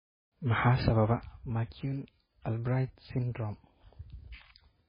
Maxaa sababa McCune Albright syndrome?